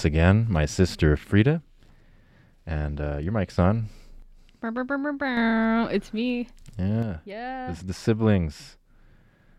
again my sister Frida. And uh, your mic's on. It's me. Yeah. Yeah. This is the siblings.